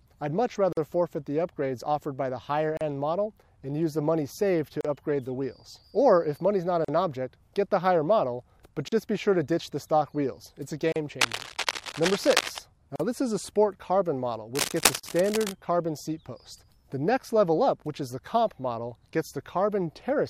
I'd much rather forfeit the upgrades offered by the higher end model and use the money saved to upgrade the wheels. Or if money's not an object, get the higher model, but just be sure to ditch the stock wheels. It's a game changer. Number six. Now this is a Sport Carbon model, which gets a standard carbon seat post. The next level up, which is the comp model, gets the carbon terra